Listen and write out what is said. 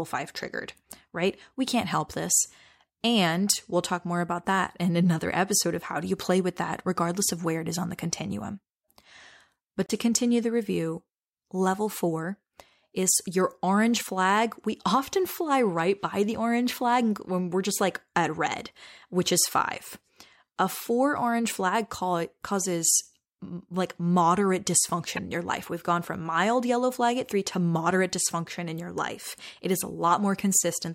five triggered, right? We can't help this. And we'll talk more about that in another episode of how do you play with that, regardless of where it is on the continuum. But to continue the review, level four is your orange flag. We often fly right by the orange flag when we're just like at red, which is five. A four orange flag call causes like moderate dysfunction in your life. We've gone from mild yellow flag at three to moderate dysfunction in your life. It is a lot more consistent